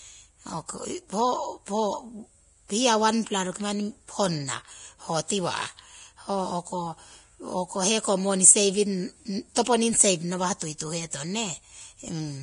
Ho hiya nawa' roki honna ho tiwohekowo moni toponing saving save ngawha tuituhetong neh.